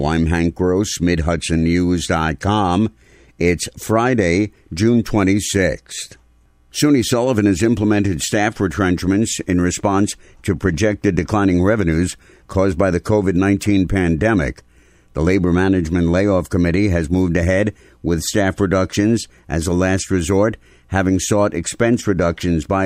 I'm Hank Gross, MidHudsonNews.com. It's Friday, June 26th. SUNY Sullivan has implemented staff retrenchments in response to projected declining revenues caused by the COVID 19 pandemic. The Labor Management Layoff Committee has moved ahead with staff reductions as a last resort having sought expense reductions by